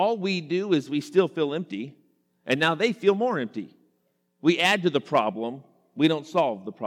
all we do is we still feel empty, and now they feel more empty. We add to the problem, we don't solve the